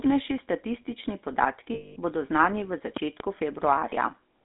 Podrobnejši statistični podatki bodo znani v začetku februarja.